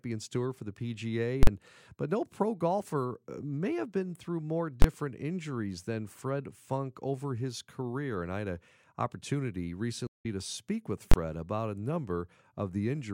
Tour for the PGA. And but no pro golfer uh, may have been through more different injuries than Fred Funk over his career. And I had a opportunity recently to speak with Fred about a number of the